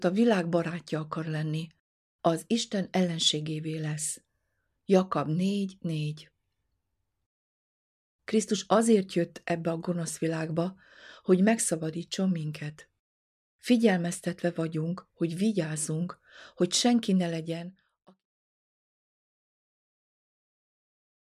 a világ barátja akar lenni, az Isten ellenségévé lesz. Jakab 4.4 Krisztus azért jött ebbe a gonosz világba, hogy megszabadítson minket. Figyelmeztetve vagyunk, hogy vigyázzunk, hogy senki ne legyen, aki bennetek zsákmányt vet, a bölcselkedés